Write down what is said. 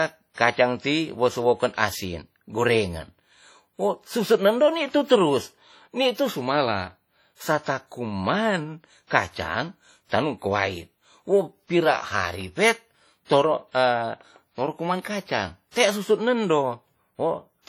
kacang ti wose woken asin gorengen wo susut nendo ni tu turus ni tu sumalak sa ta kuman kacang tanu kewait wo pira hari pet toro e toro komang kacang te susut nendo wo